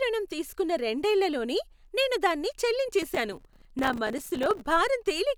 రుణం తీసుకున్న రెండేళ్లలోనే నేను దాన్ని చెల్లించేశాను, నా మనసులో భారం